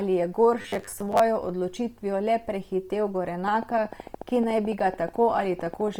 ali je Goršek s svojo odločitvijo le prehitel Gorenaka, ki naj bi ga tako ali tako